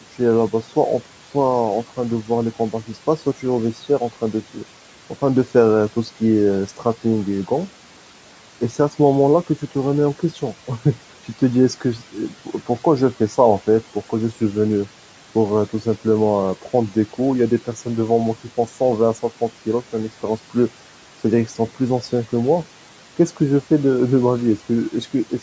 tu es là-bas soit en, t- soit en train de voir les combats qui se passent, soit tu es au vestiaire en train de se, enfin de faire euh, tout ce qui est euh, strapping et gants. Et c'est à ce moment-là que tu te remets en question. Tu te dis, est-ce que euh, pourquoi je fais ça en fait? Pourquoi je suis venu? Pour euh, tout simplement euh, prendre des cours. Il y a des personnes devant moi qui font cent vingt cent trente kilos, qui ont une expérience plus, c'est-à-dire qu'ils sont plus anciens que moi. Qu'est-ce que je fais de, de ma vie? Est-ce que, est-ce que, est-ce